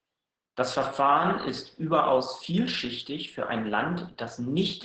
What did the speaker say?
Das Verfahren ist überaus vielschichtig für ein Land, das nicht